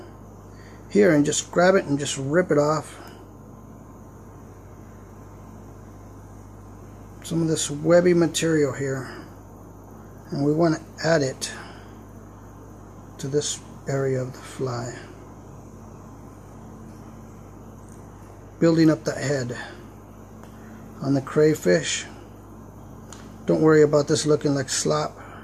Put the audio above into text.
here and just grab it and just rip it off. Some of this webby material here. And we want to add it to this area of the fly. Building up that head on the crayfish. Don't worry about this looking like slop